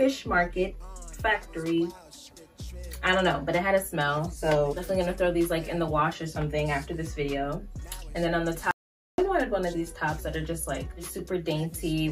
fish market factory. I don't know, but it had a smell. So definitely gonna throw these like in the wash or something after this video. And then on the top, always wanted one of these tops that are just like super dainty